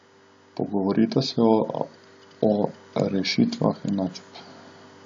Pogovorita se o rešitvah enačb.